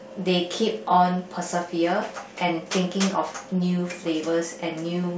they keep on persevere and thinking of new flavours and new